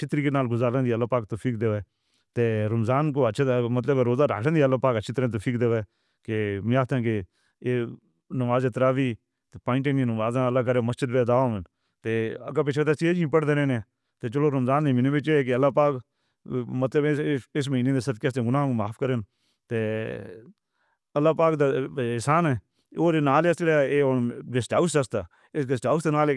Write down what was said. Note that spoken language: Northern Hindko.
چنگے طریقے نال گزارن دی۔ ییلو پگ تاں فکر دیوے تے رمضان کوں چنگے طریقے نال مطلب ییلو پگ چنگے طریقے تاں فکر دیوے کے نواز عشراوی۔ مطلب ایس مہینے وچ سب کیسے ہو نہ ہو معاف کرن سی اللہ پاک تے